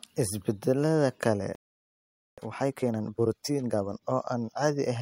Isbeddellada kale waxay keenaan borotiin gaaban oo aan caadi